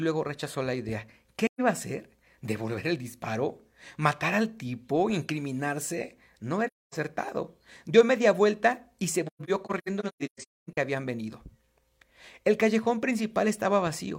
luego rechazó la idea. ¿Qué iba a hacer? ¿Devolver el disparo? ¿Matar al tipo? ¿Incriminarse? No era acertado. Dio media vuelta y se volvió corriendo en la dirección en que habían venido. El callejón principal estaba vacío.